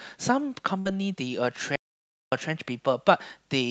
some company they a trench a trend people but